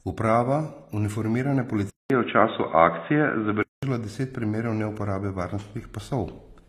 Uprava uniformirane policije je v času akcije zabeležila deset primerov neuporabe varnostnih pasov.